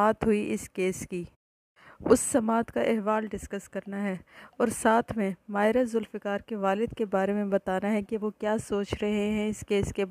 समात हुई इस केस की उस समात का अहवाल डिस्कस करना है और साथ में मायरा जुल्फ़िकार के वालिद के बारे में बताना है कि वो क्या सोच रहे हैं इस केस के